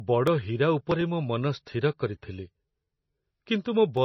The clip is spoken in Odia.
ବଡ଼ ହୀରା ଉପରେ ମୋ ମନ ସ୍ଥିର କରିଥିଲି, କିନ୍ତୁ ମୋ